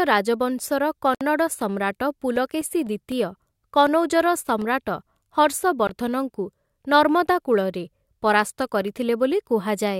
ରାଜବଂଶର କନ୍ନଡ଼ ସମ୍ରାଟ ପୁଲକେଶୀ ଦ୍ୱିତୀୟ, କନୌଜର ସମ୍ରାଟ ହର୍ଷବର୍ଦ୍ଧନଙ୍କୁ ନର୍ମଦା କୂଳରେ ପରାସ୍ତ କରିଥିଲେ ବୋଲି କୁହାଯାଏ ।